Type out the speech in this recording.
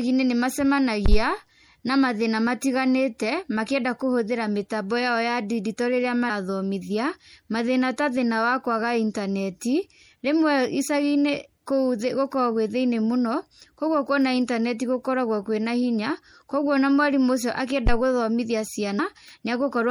icagi-inĩ nĩ macemanagia na mathĩna matiganĩte makĩenda kũhũthĩra mĩtambo ya o ya ndinjito rĩrĩa marathomithia, mathĩna ta thĩna wa kũaga intaneti, rĩmwe icagi-inĩ kũu gũkoragwo gwi thĩiniĩ mũno kogwo kũona intaneti gũkoragwo kwina hinya, kogwo o na mwarimũ ũcio akĩenda gũthomithia ciana nĩ egũkorwo